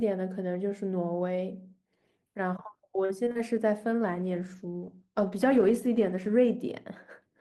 点的，可能就是挪威。然后我现在是在芬兰念书，呃，比较有意思一点的是瑞典。